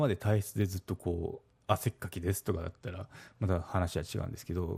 まで体質でずっとこう汗っかきですとかだったらまた話は違うんですけど